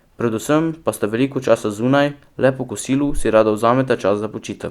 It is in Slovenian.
Predvsem pa sta veliko časa zunaj, le po kosilu si rada vzameta čas za počitek.